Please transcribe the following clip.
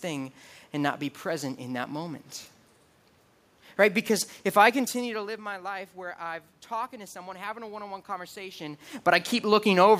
thing and not be present in that moment. Right? Because if I continue to live my life where I'm talking to someone, having a one on one conversation, but I keep looking over